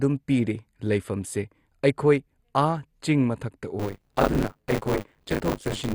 ꯑꯗꯨꯝ ꯄꯤꯔꯦ ꯂꯩꯐꯝꯁꯦ ꯑꯩꯈꯣꯏ ꯑꯥ ꯆꯤꯡ ꯃꯊꯛꯇ ꯑꯣꯏ ꯑꯗꯨꯅ ꯑꯩꯈꯣꯏ ꯆꯠꯊꯣꯛ ꯆꯠꯁꯤꯟꯗꯤ